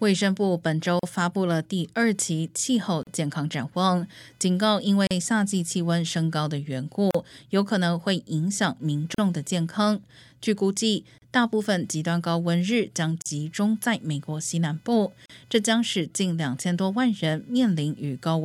卫生部本周发布了第二期气候健康展望，警告因为夏季气温升高的缘故，有可能会影响民众的健康。据估计，大部分极端高温日将集中在美国西南部，这将使近两千多万人面临与高